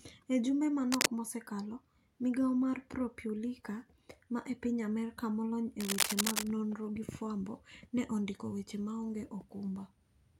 Ejumbe manok mosekalo ,migao mar Propulica ma epiny amerka molony eweche mag nonro gi fwambo ne ondiko weche maonge okumba.